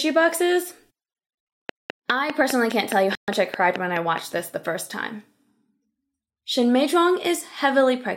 boxes? I personally can't tell you how much I cried when I watched this the first time. Shen Meizhuang is heavily pregnant